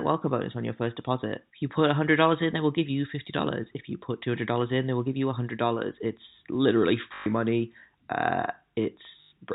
welcome bonus on your first deposit. If you put $100 in, they will give you $50. If you put $200 in, they will give you $100. It's literally free money. Uh, it's